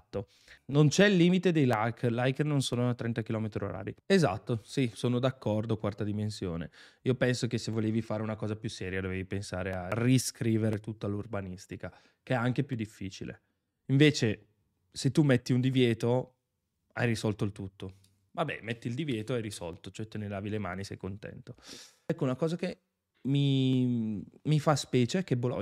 Non c'è il limite dei like, like non sono a 30 km orari. Esatto, sì, sono d'accordo, quarta dimensione. Io penso che se volevi fare una cosa più seria dovevi pensare a riscrivere tutta l'urbanistica, che è anche più difficile. Invece, se tu metti un divieto, hai risolto il tutto. Vabbè, metti il divieto e hai risolto, cioè te ne lavi le mani, sei contento. Ecco, una cosa che mi, mi fa specie è che Bologna